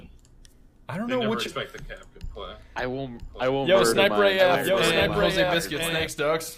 I don't they know which. Expect the cap could play. I will. I will. Yo, Sniper AF and Jose Biscuits. Thanks, Ducks.